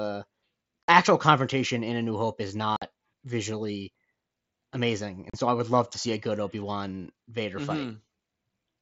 the actual confrontation in A New Hope is not visually amazing. And so I would love to see a good Obi Wan Vader mm-hmm. fight.